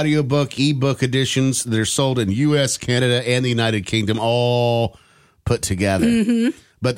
audiobook, ebook editions that are sold in US, Canada, and the United Kingdom, all put together. Mm-hmm. But